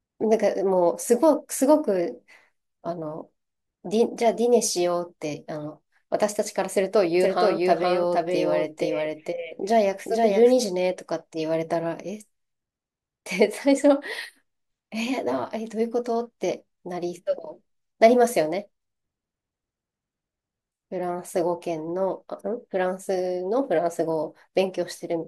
なんかもう、すごく、すごく、あの、ディ、じゃあディネしようって、あの、私たちからすると夕飯食べようって言われて、じゃあ約束12時ねとかって言われたら、えって最初えーな、えどういうことってなりそう。なりますよね。フランス語圏の、あ、んフランスのフランス語を勉強してる